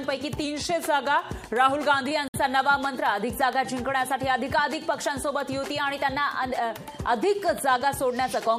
तीनशे जागा राहुल गांधी यांचा नवा मंत्र अधिक जागा जिंकण्यासाठी अधिकाधिक पक्षांसोबत युती आणि त्यांना अधिक जागा सोडण्याचं